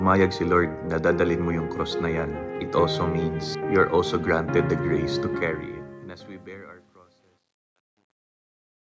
pumayag si Lord na dadalin mo yung cross na yan, it also means you're also granted the grace to carry it. And as we bear our crosses, as you endure,